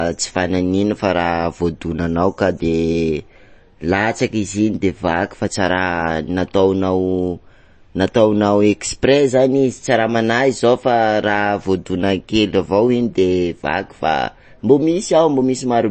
tsy fanahiniana fa raha voadonanao fa de latsaka izy iny de vaky fa tsa raha nataonao- nataonao exprés zany izy, tsa raha manahy zao fa raha voadona kely avao iny de vaky fa mbô misy, mbô misy maro